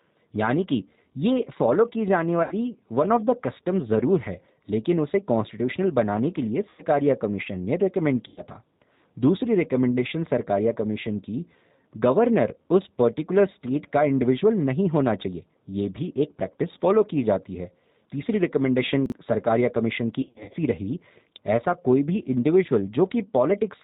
यानी कि ये फॉलो की जाने वाली वन ऑफ द कस्टम ज़रूर है लेकिन उसे कॉन्स्टिट्यूशनल बनाने के लिए सरकारिया कमीशन ने रिकमेंड था दूसरी रिकमेंडेशन सरकारिया कमीशन की गवर्नर उस पर्टिकुलर स्टेट का इंडिविजुअल नहीं होना चाहिए ये भी एक प्रैक्टिस फॉलो की जाती है तीसरी रिकमेंडेशन सरकारिया कमीशन की ऐसी रही ऐसा कोई भी इंडिविजुअल जो कि पॉलिटिक्स